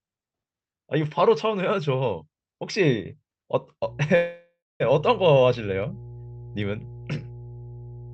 아 이거 바로 차원해야죠. 혹시 어, 어, 어떤 거 하실래요? 님은?